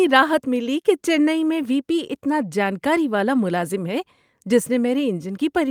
راحت ملی کہ چنئی میں وی پی اتنا جانکاری والا ملازم ہے جس نے میرے انجن کی